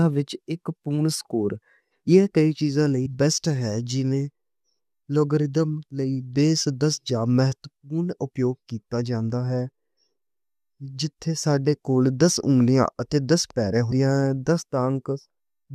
وچ اک پُورَن سکور۔ ایہ کئی چیزاں دے لئی بہترین ہے۔ جنہاں وچ لوگرتھم بیس دس جیویں مہتوپُرَن اپیوگ کیتا جاندا ہے۔ جدھوں ساڈے کول دس اُنگلاں اتے دس پَیراں ہوندیاں ہن۔ دس دا انک